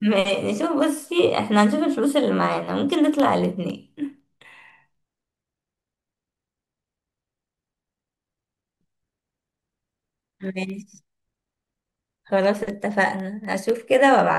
م- نشوف بصي احنا هنشوف الفلوس اللي معانا ممكن نطلع الاتنين ماشي خلاص اتفقنا هشوف كده